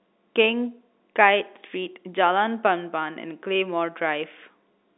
Keng Kiat Street Jalan Papan and Claymore Drive